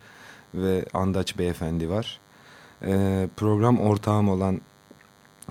ve Andaç Beyefendi var. Ee, program ortağım olan